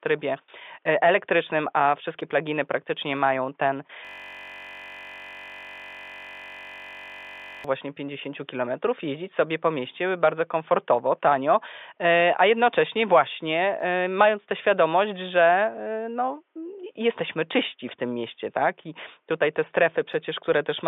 trybie elektrycznym, a wszystkie pluginy praktycznie mają ten, właśnie 50 km kilometrów, jeździć sobie po mieście bardzo komfortowo, tanio, e, a jednocześnie właśnie e, mając tę świadomość, że e, no, jesteśmy czyści w tym mieście, tak? I tutaj te strefy przecież, które też